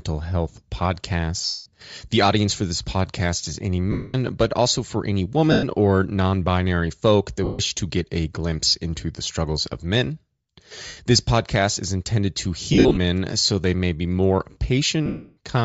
Mental Health Podcast. The audience for this podcast is any man, but also for any woman or non binary folk that wish to get a glimpse into the struggles of men. This podcast is intended to heal men so they may be more patient,